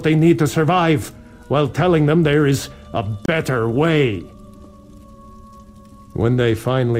they need to survive, while telling them there is a better way. When they finally